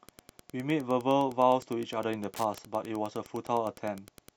we made verbal vows to each other in the past but it was a futile attempt